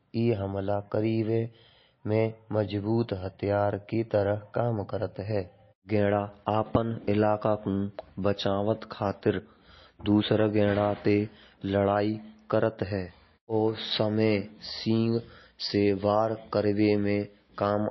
ए हमला करीब में मजबूत हथियार की तरह काम करत है। गैंडा अपन इलाका को बचावट खातिर, दूसर गैंडा ते लड़े करत है। और समय सींग से वार करावे में काम